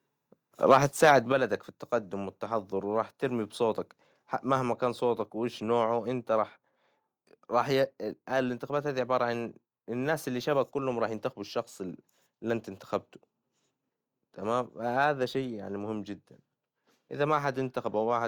راح تساعد بلدك في التقدم والتحظر وراح ترمي بصوتك، مهما كان صوتك وش نوعه إنت راح راح ي- الانتخابات هذه عبارة عن الناس اللي شبهك كلهم راح ينتخبوا الشخص اللي إنت انتخبته، تمام؟ هذا شي يعني مهم جدًا، إذا ما أحد انتخبه أو ما أحد